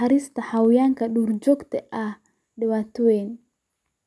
Naxariista xayawaanka duurjoogta ah waa dhibaato weyn.